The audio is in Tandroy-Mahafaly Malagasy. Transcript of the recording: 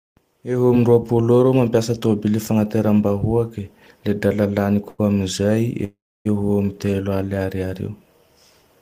Eo am ropolo eo rao mampiasa tôbily fagnateram-bahoake. Le drala laniko amizay, eo ho eo am Telo aly ariary eo.